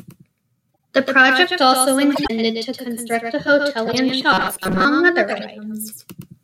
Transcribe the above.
The project also intended to construct a hotel and shops, among other items.